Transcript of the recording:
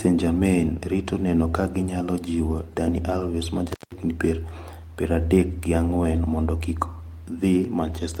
Saint-Germain rito neno ka ginyalo jiwo Dani Alves ma jahigni pier adek gi ang`wen mondo kik dhi Manchester